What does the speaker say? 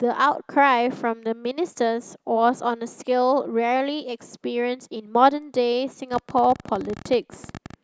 the outcry from the ministers was on a scale rarely experienced in modern day Singapore politics